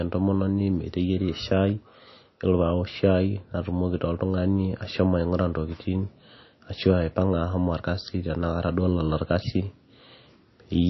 entomononi meteyieri shaai yiolo paaok shai natumoki taa oltung'ani ashomo aing'ura intokitin ashua aipang'a ashomo aas esiai tenaa kara duo ololo orkasi